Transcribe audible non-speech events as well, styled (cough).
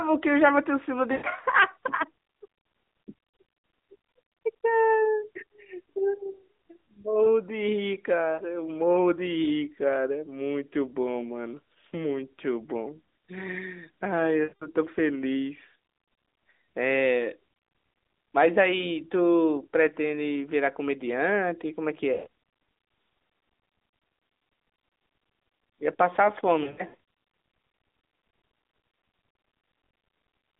que o Java tem o símbolo de... (laughs) Morro de rir, cara. Eu morro de rir, cara. É Muito bom, mano. Muito bom. Ai, eu tô tão feliz. É, mas aí, tu pretende virar comediante? Como é que Ia passar fome, né?